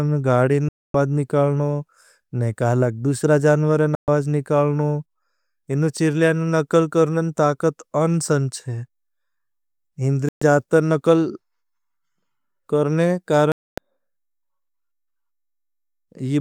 गाडी आवाज निकालनो, ने कहलाग दूसरा जानवर न आवाज निकालनो। इनो चिरलिया न नकल करनन ताकत अन संच्छे। हिंद्रि जातन नकल करने कारण यी